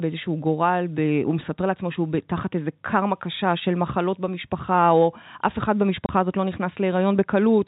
באיזשהו גורל, ב, הוא מספר לעצמו שהוא תחת איזה קרמה קשה של מחלות במשפחה, או אף אחד במשפחה הזאת לא נכנס להיריון בקלות,